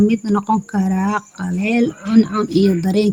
mid noqon kara qallayl, cuncun iyo dareenka